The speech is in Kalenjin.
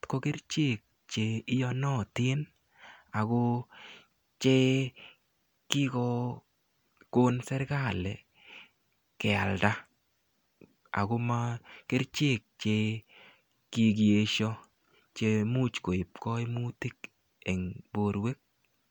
ko kerchek che iyonotin ako che kikokon serikali kealda akoma kerchek che kikiesho che muuch koip koimutik eng borwek